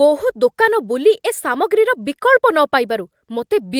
ବହୁ ଦୋକାନ ବୁଲି, ଏ ସାମଗ୍ରୀର ବିକଳ୍ପ ନ ପାଇବାରୁ ମୋତେ